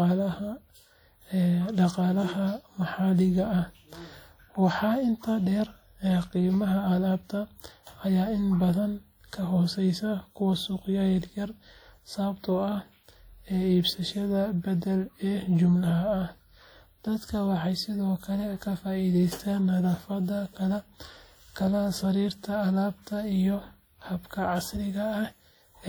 waxaa inta deer qimaha alabta ee badan ka hosesa, dadka waxee ka faidestan nadhafaada iyo habka